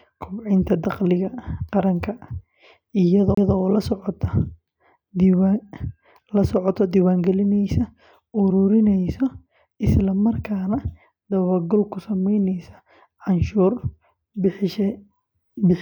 kobcinta dakhliga qaranka iyadoo la socota, diiwaangelinaysa, ururinaysa, isla markaana dabagal ku sameynaysa canshuur